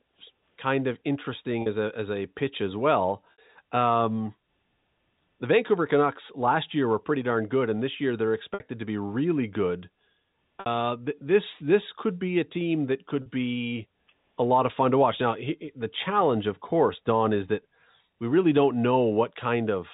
kind of interesting as a as a pitch as well. Um, the Vancouver Canucks last year were pretty darn good, and this year they're expected to be really good. Uh, th- this this could be a team that could be a lot of fun to watch. Now, he, the challenge, of course, Don, is that we really don't know what kind of